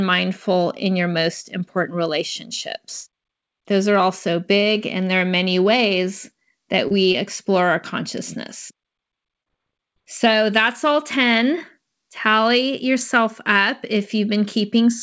mindful in your most important relationships? Those are also big, and there are many ways that we explore our consciousness. So that's all 10. Tally yourself up if you've been keeping